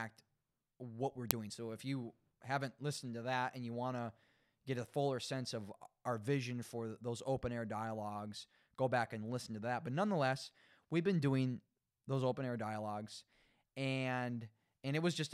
what we're doing. So if you haven't listened to that and you want to get a fuller sense of our vision for those open air dialogues, go back and listen to that. But nonetheless, we've been doing those open air dialogues and and it was just